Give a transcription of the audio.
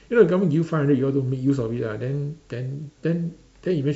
you know the government give you five hundred y'all don't make use of it ah then then then then eventually